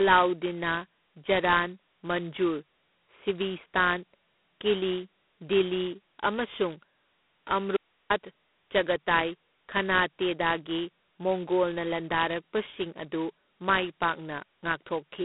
ꯑꯂꯥꯎꯗꯤꯟꯅ ꯖꯔꯥꯟ ꯃꯟꯖꯨꯔ, ꯁꯤꯚꯤꯁ꯭ꯇꯥꯟ, ꯀꯤꯂꯤ, ꯗꯤꯜꯂꯤ ꯑꯃꯁꯨꯡ ꯑꯝꯔꯣꯍꯥꯗ ꯆꯒꯇꯥꯏ ꯈꯥꯅꯥꯇꯦꯗꯒꯤ ꯃꯣꯡꯒꯣꯜꯅ ꯂꯥꯟꯗꯥꯔꯛꯄꯁꯤꯡ ꯑꯗꯨ ꯃꯥꯏ ꯄꯥꯛꯅ ꯉꯥꯛꯊꯣꯛꯈꯤ꯫